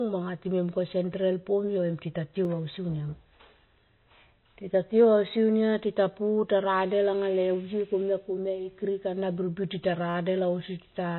ma anga time mung kone sentral pomio em ti ta tiou ausi nama tita tiou ausi ania ti ta pu ta radel anga le vei komia komia e krik ana birbir tita radel ausi tita